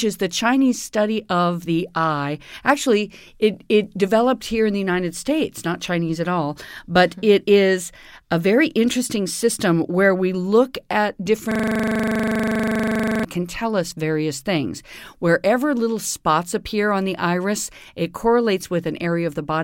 is the Chinese study of the eye. Actually, it, it developed here in the United States, not Chinese at all, but mm-hmm. it is a very interesting system where we look at different it can tell us various things. Wherever little spots appear on the iris, it correlates with an area of the body